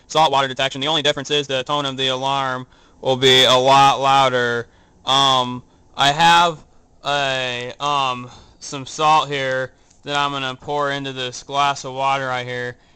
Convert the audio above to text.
salt water detection. The only difference is the tone of the alarm will be a lot louder. Um, I have a, um, some salt here that I'm going to pour into this glass of water right here,